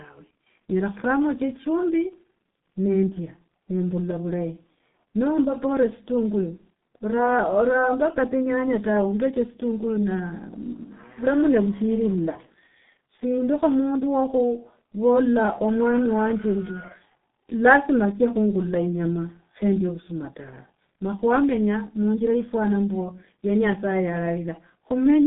tawe. Nyera khuramo cha echumbi nentyaa, nembula vulayi. Nomba bora situnguyu oraa, oraa mpaka tsinyanya tawe umbe situnguyu na khuramo na khuchilila sendikho mundu wokhuvola omwami wanje ombu, lasima atsie khungula inyama khendie vusuma ta. Ma khwamenya muinjira yifwana mbwo ya nyasaye yalarira. Khumenye